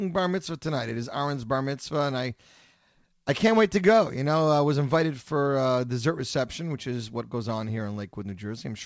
bar mitzvah tonight. It is Aaron's bar mitzvah, and I I can't wait to go. You know, I was invited for a uh, dessert reception, which is what goes on here in Lakewood, New Jersey. I'm sure